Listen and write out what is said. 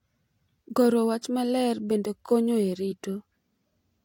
Goro wach maler bende konyo e rito .